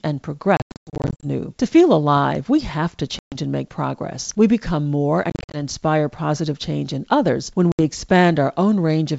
and progress toward the new. To feel alive, we have to change and make progress. We become more and can inspire positive change in others when we expand our own range of